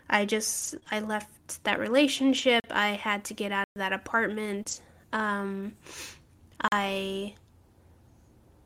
I just I left that relationship. I had to get out that apartment. Um, I